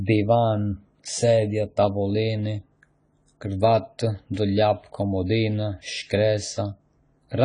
divan, karrige, tavolina, krevate, dollapë, komodina, shkresa, rafte dhe pankina. Çdo pjesë mobilje ka një funksion specifik dhe kontribuon në estetikën dhe